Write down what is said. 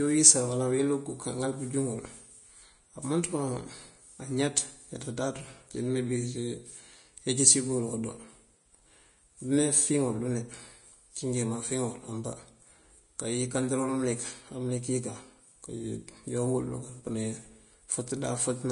uyësël o aweli uguk aŋal pëënjúŋul, mëënţun añaţ añaţáţun uncí mee bí këyeecës bí wul kodo. ucí njí fíŋul ambá káyëkandurul mëlik, mëlik yëkan kayog wul fëtëná fëtáwël.